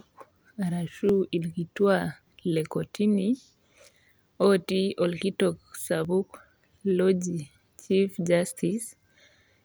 arashu irkituak lekotini, ootii orkitok sapuk looji chief justice,